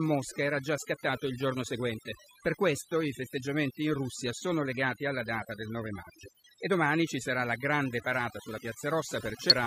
Mosca era già scattato il giorno seguente. Per questo i festeggiamenti in Russia sono legati alla data del 9 maggio. E domani ci sarà la grande parata sulla Piazza Rossa per celebrare